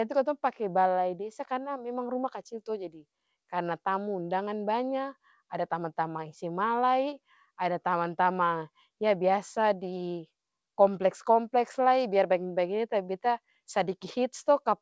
itu katong pake balai desa karna rumah memang kacil to jadi karna tamu undangan banya ada tamang-tamang sma lai, ada tamang-tamang yah biasa di kompleks-kompleks lai biar bagini-bagini tapi beta sadiki hits to